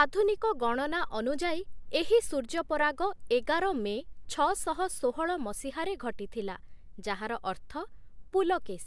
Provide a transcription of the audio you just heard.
ଆଧୁନିକ ଗଣନା ଅନୁଯାୟୀ, ଏହି ସୂର୍ଯ୍ୟପରାଗ ଏଗାର ମେ ଛଅଶହ ଷୋହଳ ମସିହାରେ ଘଟିଥିଲା, ଯାହାର ଅର୍ଥ "ପୁଲକେଶୀ"